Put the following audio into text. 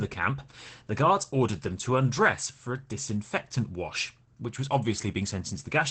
the camp, the guards ordered them to undress for a disinfectant wash, which was obviously being sent into the gas